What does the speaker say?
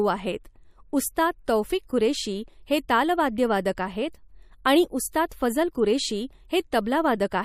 आहेत उस्ताद तौफिक कुरेशी हे तालवाद्यवादक आहेत आणि उस्ताद फझल कुरेशी हे तबला वादक